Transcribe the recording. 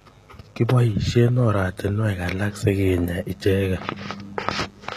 Kiboishe oratunwek alak sikinya icheket.